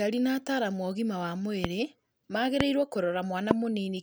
na ataaramu a ũgima wa mwĩrĩ magĩrĩirũo kũrora mwana mũnini